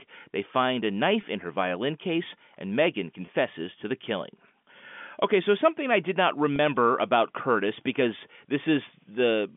they find a knife in her violin case, and Megan confesses to the killing. Okay, so something I did not remember about Curtis because this is the